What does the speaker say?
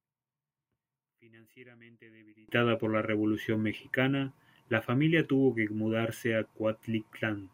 Financieramente debilitada por la Revolución mexicana, la familia tuvo que mudarse a Cuautitlán.